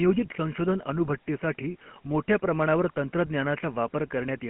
नियोजित संशोधन अणुभट्टीसाठी मोठ्या प्रमाणावर तंत्रज्ञानाचा वापर करण्यात